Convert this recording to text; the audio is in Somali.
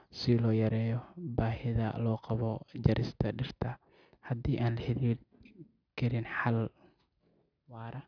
si loo yareeyo baahida loo qabo jarista dhirta. Haddii aan la helin xal waara,